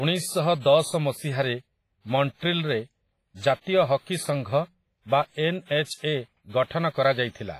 ଉଣେଇଶଶହଦଶ ମସିହାରେ, ମନ୍ଟ୍ରିଲ୍ ରେ ଜାତୀୟ ହକି ସଂଘ ବା ଏନ୍ଏଚ୍ଏ ଗଠନ କରାଯାଇଥିଲା ।